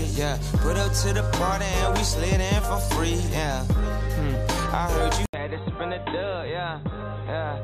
yeah. Put up to the party and we slid in for free, yeah. Hmm. I heard you had to spin a dub, yeah. Yeah.